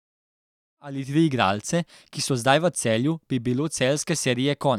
imelo dva ali tri igralce, ki so zdaj v Celju, bi bilo celjske serije